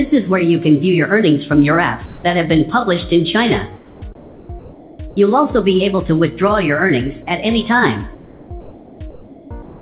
This is where you can view your earnings from your apps that have been published in China. You'll also be able to withdraw your earnings at any time.